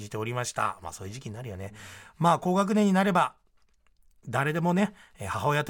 じておりました。まあそういう時期になるよね。まあ高学年になれば、誰でもね、母親と